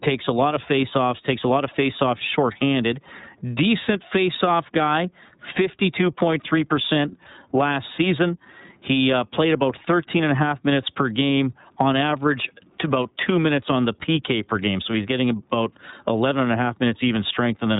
takes a lot of faceoffs, takes a lot of faceoffs shorthanded. Decent faceoff guy, 52.3% last season. He uh, played about 13 and a half minutes per game on average, about two minutes on the PK per game. So he's getting about 11 and a half minutes even strength and then